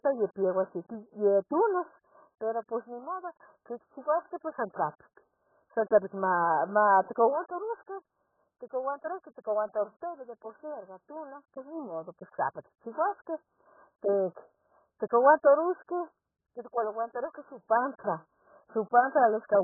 ya piebas yaqui ya tunas, pero pos nimodo, quetchiuasqueh pos san tlapic, san tlapic ma matcaguantarusqueh, ticaguantarusqueh, ticaguantarohtibe de por si arga tuna, pos nimodo pos ocsehpa tchiuasqueh, tic tcaguantarusqueh, ticualaguantaruhque xupantlah, xupantlah